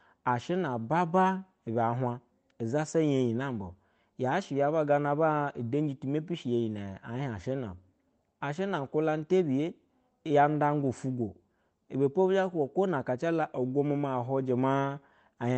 ashiri a baba ibe a hwa zasa yeji namba yashe yaba gama denji to mepi shiye hwai lsyme ahie ashena, ashina a tulaani te biya nda anga otago thepobu zatunako na gala iguma a lunje ma zhie yaje